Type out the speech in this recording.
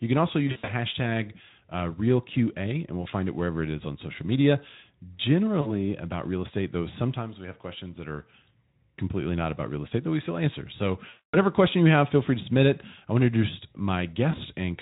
You can also use the hashtag uh, RealQA, and we'll find it wherever it is on social media. Generally about real estate, though sometimes we have questions that are completely not about real estate that we still answer. So, whatever question you have, feel free to submit it. I want to introduce my guest and